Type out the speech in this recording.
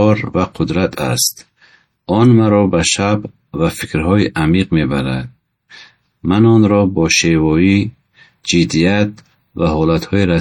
ва қудрат аст. Он маро ба шаб ва фикрҳои амиқ мебарад. Ман онро бо шевоӣ, ҷиддият ва ҳолатҳои